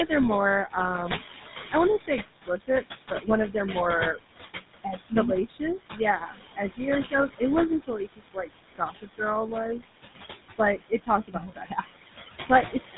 of their more um I wouldn't say explicit, but one of their more edgy salacious, yeah, edgier shows. It wasn't salacious like Gossip Girl was, but it talked about oh, sex. Yeah. But it